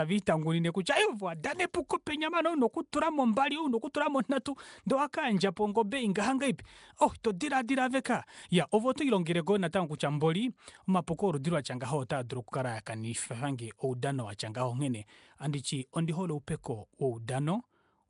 taviitangunine kutya aaye ove owadana epuko penya mani owali una okutulamo ombali owali una una okutulamo onhatu ndee owakayandjapo ongobe ei ngaha ohoo ito dilaadila aave kaya iyaa ove otolilongeleko yoo natango kutya mboli omapuko oludi latya ngaha otaadulu okukala anififange oudano watya ngaha onghene ohanditi ondihole oupeko woudano